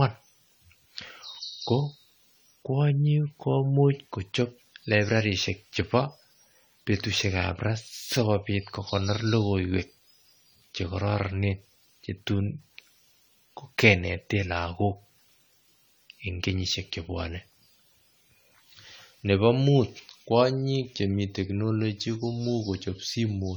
kwonyik komuch kochob librarishek chepo logiiwekab raa sikopit kokonori logiiwek chekororonen chetun kineten lagok en kenyishek chebwone nepo Mut kwonyik Chemi teknolochi komuch kochop simoshek